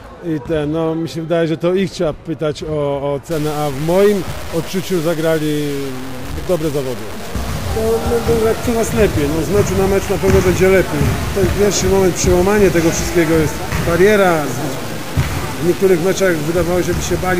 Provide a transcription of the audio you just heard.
I te no mi się wydaje, że to ich trzeba pytać o, o cenę, a w moim odczuciu zagrali dobre zawody. To no, jak coraz lepiej, no, z meczu na mecz na pewno będzie lepiej. Ten pierwszy moment przełamania tego wszystkiego jest bariera. W niektórych meczach wydawało się, by się bali